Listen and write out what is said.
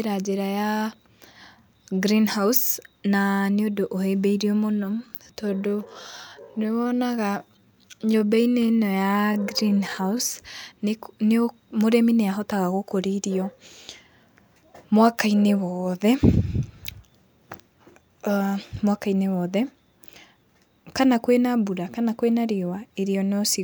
njĩra ya greenhouse, na nĩ ũndũ ũhĩmbĩirio mũno, tondũ nĩwonaga nyũmba-inĩ ĩno ya greenhouse, mũrĩmi nĩahotaga gũkũria irio mwaka-inĩ woothe aah mwaka-inĩ woothe, kana kwĩna mbura kana kwĩna riũa, irio no